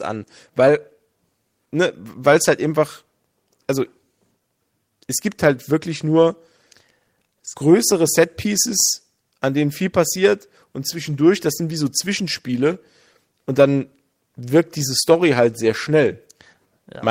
an, weil ne, es halt einfach, also es gibt halt wirklich nur größere Set-Pieces, an denen viel passiert und zwischendurch, das sind wie so Zwischenspiele und dann wirkt diese Story halt sehr schnell. Ja.